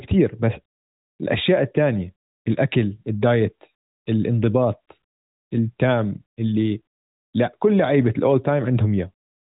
كثير بس الاشياء الثانيه الاكل الدايت الانضباط التام اللي لا كل لعيبه الاول تايم عندهم اياه